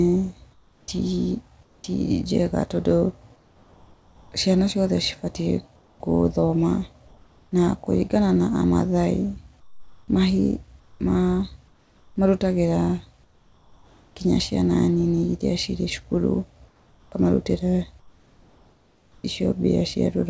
ti, ti njega tondũ ciana ciothe cibatiĩ gũthoma. Na kũringana na a maathai, marutagĩra nginya ciana nini iria cirĩ cukuru, makamarutĩra icio mbia cia